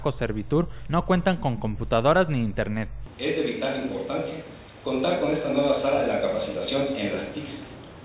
Servitur no cuentan con computadoras ni Internet. Es de vital importancia contar con esta nueva sala de la capacitación en las TICs